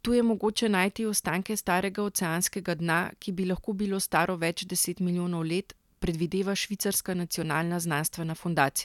Tu je mogoče najti ostanke starega oceanskega dna, ki bi lahko bilo staro več deset milijonov let, predvideva Švicarska nacionalna znanstvena fundacija.